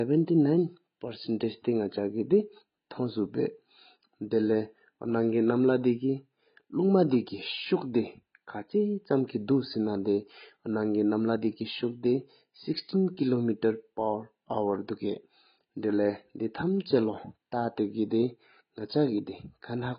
དེ་ལེ་ཡང་ཆབ་ཅག་ལས་ཟླ་མེར་ལྕགས་རང་བཙེ་རྡོ་གཡང་རང་མ་ཏ་ཁ་ཏ་ང་འཇོག་པ་གྱར་དུ་ལས་མང་ཏ་ཁ་ཏ་ཐ་ཕོ་གི་རཀས།